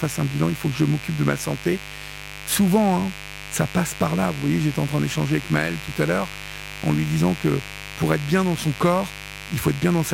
fasse un bilan, il faut que je m'occupe de ma santé. Souvent, hein, ça passe par là. Vous voyez, j'étais en train d'échanger avec Maëlle tout à l'heure en lui disant que pour être bien dans son corps, il faut être bien dans sa